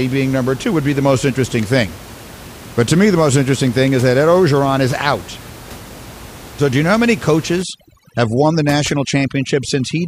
being number two would be the most interesting thing. But to me, the most interesting thing is that Ed Orgeron is out. So, do you know how many coaches have won the national championship since he